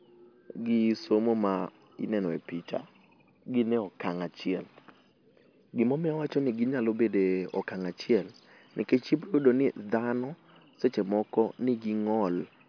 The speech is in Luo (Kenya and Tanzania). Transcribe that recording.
gi somo ma ineno e pich agine okang acchiel. Gima omiyo awacho ni ginyalo bede e okang achiel nikech ibo yudo ni dhano seche moko nigi ngol